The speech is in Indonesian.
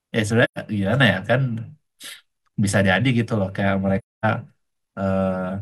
ya sebenarnya gimana ya kan bisa jadi gitu loh kayak mereka eh,